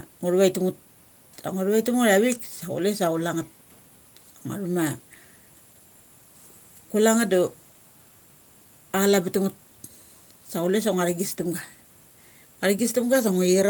ngu thavaik tam negth. Sa ngu thavik tam ngeth avik sa chule sa chulengeth. Ngua thuma. kulanget da achala bek tem nget. Sa chule sa ngua thagis dam ga. Ngua thigis tem ga sa ngu chir